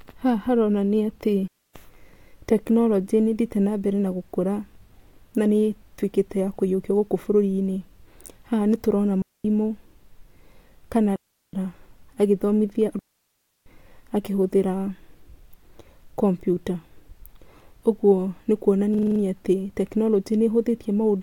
Haha haronania tekinoronjĩ nĩ ĩthiĩte na mbere na gũkũra na nĩ ĩtuĩkĩte ya kũiyũkio gũkũ bũrũri-inĩ. Haha nĩ tũrona mwarimũ kana lecturer agĩthomithia akĩhũthĩra kompiuta. Ũguo nĩ kuonania atĩ tekinoronjĩ nĩ ĩhũthĩtie maũndũ